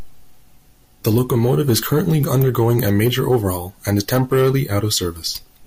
The locomotive is currently undergoing a major overhaul and is temporarily out of service.